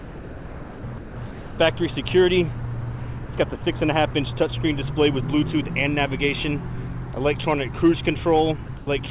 factory security. It's got the 6.5 inch touchscreen display with Bluetooth and navigation, electronic cruise control, electronic